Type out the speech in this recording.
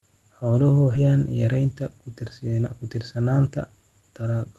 Xooluhu waxay caawiyaan yaraynta ku tiirsanaanta